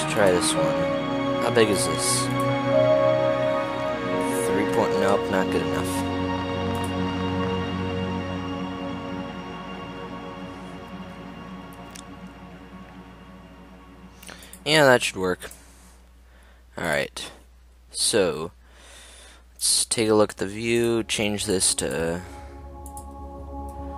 try this one. How big is this? 3.0, nope, not good enough. Yeah, that should work. Alright. So, let's take a look at the view, change this to